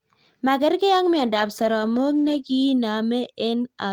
Makergei ak myondo ab saramok ne kiiname en